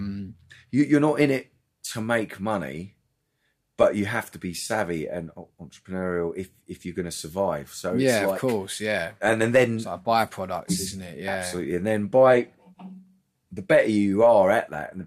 you, you're not in it to make money but you have to be savvy and entrepreneurial if if you're going to survive. So yeah, like, of course, yeah. And then then it's like byproducts, isn't it? Yeah, absolutely. And then by the better you are at that, and the